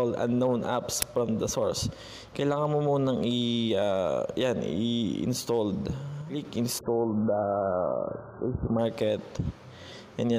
unknown apps from the source. Kailangan mo munang i, uh, yan, i-installed. Click install the AC Market. And yan,